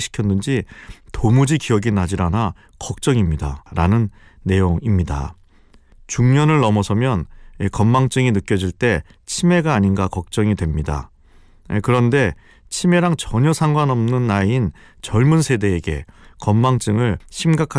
이체시켰는지 도무지 기억이 나질 않아 걱정입니다. 라는 내용입니다. 중년을 넘어서면 건망증이 느껴질 때 치매가 아닌가 걱정이 됩니다. 예, 그런데 치매랑 전혀 상관없는 나이인 젊은 세대에게 건망증을 심각하게